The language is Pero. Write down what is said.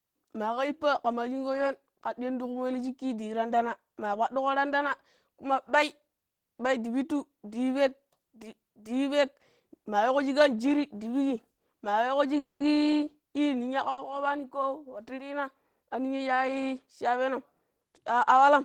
maa kha yiippa khe chjingee shoon kgo schjon khaddii na ta khuuma ele chjikki dii yuu tana-tana, maa kpaddu kha tana tanai, kuma bai, bai ndii pittu nduu yuu peek dii, dii yuu peek maa wee kho schjik an jii ri ndii pbinkgii maa wee schjik ii, ii ninya iikho kgoo pbaa nii ko wattu rii na a ninya schi a ii, a pbeenom a a walam,